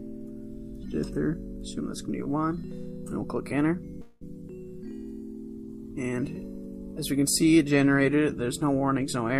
Dither, assume that's going to be 1. And we'll click enter. And as we can see, it generated it. There's no warnings, no